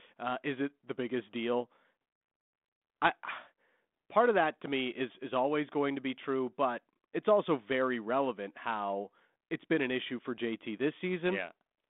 uh, is it the biggest deal? I part of that to me is is always going to be true, but it's also very relevant how it's been an issue for JT this season. Yeah.